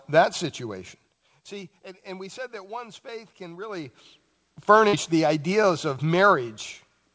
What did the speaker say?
that situation. See, and, and we said that one's faith can really furnish the ideas of marriage